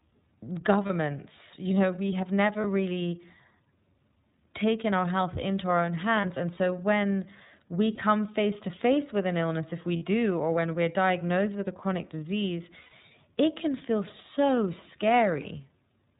governments. You know, we have never really taken our health into our own hands. And so when we come face to face with an illness, if we do, or when we're diagnosed with a chronic disease, it can feel so scary,